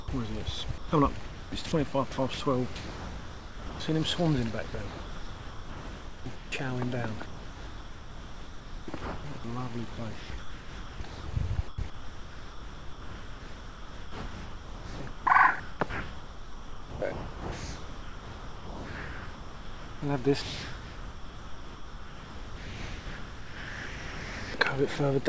What is it? It's coming up. It's 25 past 12. Seen him swans in the background. And chowing down. What a lovely place. See? let's. I'll have this. Go a bit further